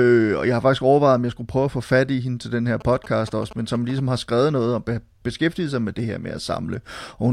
Øh, og jeg har faktisk overvejet, om jeg skulle prøve at få fat i hende til den her podcast også, men som ligesom har skrevet noget og beskæftiget sig med det her med at samle. Og hun